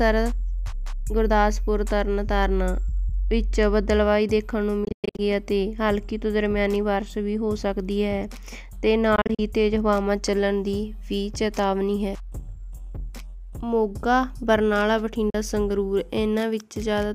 ਗੁਰਦਾਸਪੁਰ ਤਰਨਤਾਰਨ ਵਿੱਚ ਬਦਲਵਾਈ ਦੇਖਣ ਨੂੰ ਮਿਲੇਗੀ ਅਤੇ ਹਲਕੀ ਤੋਂ ਦਰਮਿਆਨੀ ਵਰਖਾ ਵੀ ਹੋ ਸਕਦੀ ਹੈ ਤੇ ਨਾਲ ਹੀ ਤੇਜ਼ ਹਵਾਵਾਂ ਚੱਲਣ ਦੀ ਵੀ ਚੇਤਾਵਨੀ ਹੈ ਮੋਗਾ ਬਰਨਾਲਾ ਬਠਿੰਡਾ ਸੰਗਰੂਰ ਇਹਨਾਂ ਵਿੱਚ ਜ਼ਿਆਦਾਤਰ